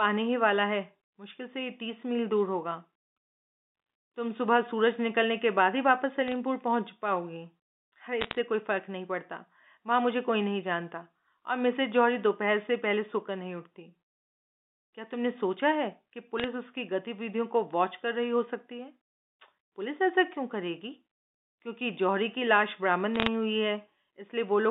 आने ही वाला है मुश्किल से ये तीस मील दूर होगा तुम सुबह सूरज निकलने के बाद ही वापस सलीमपुर पहुंच पाओगी हर इससे कोई फ़र्क नहीं पड़ता वहाँ मुझे कोई नहीं जानता और मिसेज जौहरी दोपहर से पहले सोकर नहीं उठती क्या तुमने सोचा है कि पुलिस उसकी गतिविधियों को वॉच कर रही हो सकती है पुलिस ऐसा क्यों करेगी क्योंकि जौहरी की लाश बरामद नहीं हुई है इसलिए वो लोग